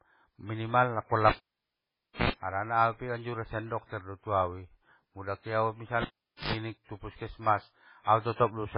minimal angkon harana aupe anjuran sian dokter do tuau i, mula keau misalna klinik tu puskesmas au totop do